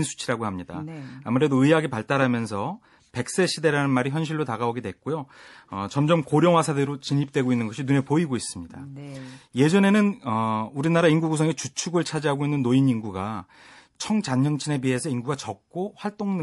수치라고 합니다. 네. 아무래도 의학이 발달하면서 100세 시대라는 말이 현실로 다가오게 됐고요. 어, 점점 고령화 사대로 진입되고 있는 것이 눈에 보이고 있습니다. 네. 예전에는 어, 우리나라 인구 구성의 주축을 차지하고 있는 노인 인구가 청장년층에 비해서 인구가 적고 활동